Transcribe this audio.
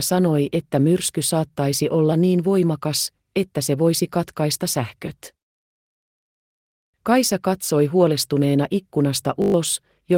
sanoi, että myrsky saattaisi olla niin voimakas, että se voisi katkaista sähköt. Kaisa katsoi huolestuneena ikkunasta ulos,